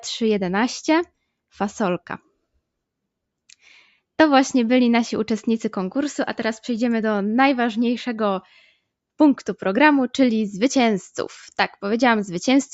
2311, Fasolka. To właśnie byli nasi uczestnicy konkursu, a teraz przejdziemy do najważniejszego punktu programu, czyli zwycięzców. Tak, powiedziałam zwycięzców,